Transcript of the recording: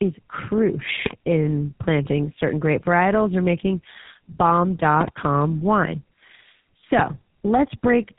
is crucial in planting certain grape varietals or making bomb.com wine. So, let's break